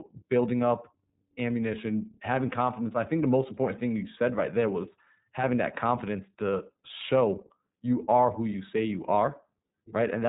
building up ammunition, having confidence. I think the most important thing you said right there was having that confidence to show you are who you say you are right? And